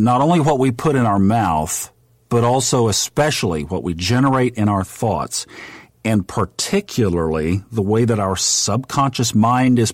not only what we put in our mouth, but also especially what we generate in our thoughts, and particularly the way that our subconscious mind is